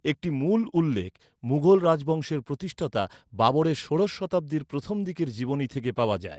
একটি মূল উল্লেখ, মুঘল রাজবংশের প্রতিষ্ঠাতা বাবরের ষোড়শ শতাব্দীর প্রথম দিকের জীবনী থেকে পাওয়া যায়।